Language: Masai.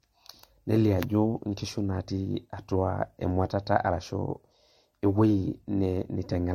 neliobajo nkishu natii atua emuatata ashu ewoi nitengelaki